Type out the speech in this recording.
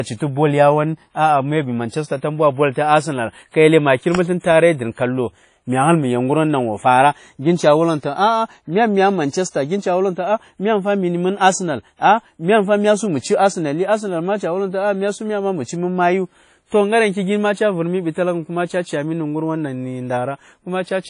ko Manchester Arsenal ta duu bol kya yali mah thi mə th tsinni. Ka mə tara dən yaliŋn yir miah yal ŋərwon da wofara gin ca wultu mini gin a Manchester yin caa wulŋn tu mən ma mini mən Arsenal miahn mia su mi ciki min Arsenal min Arsenal sai mah ciki wani Manchester gin yini ndara kuma ca: ca: